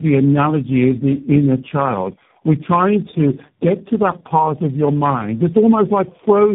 the analogy of the inner child. We're trying to get to that part of your mind that's almost like frozen,